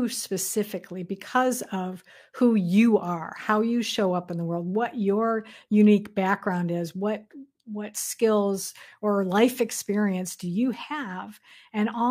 specifically because of who you are, how you show up in the world, what your unique background is, what what skills or life experience do you have, and all